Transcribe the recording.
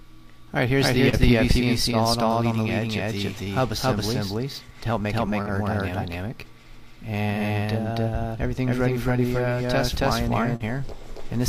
Alright, here's the uh, PVC installed on the leading edge of the hub assemblies to help make it more aerodynamic. And uh, everything's ready for the uh, test fly in here and this